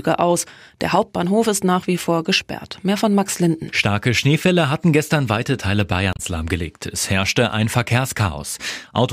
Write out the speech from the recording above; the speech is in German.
aus. Der Hauptbahnhof ist nach wie vor gesperrt. Mehr von Max Linden. Starke Schneefälle hatten gestern weite Teile Bayerns lahmgelegt. Es herrschte ein Verkehrschaos. Autos